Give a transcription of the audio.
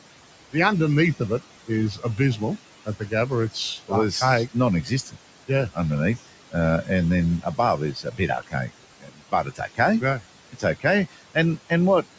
the underneath of it is abysmal at the Gabba. It's well, archaic. It's non-existent. Yeah. Underneath, uh, and then above is a bit archaic, uh, but it's okay. Yeah. It's okay. And and what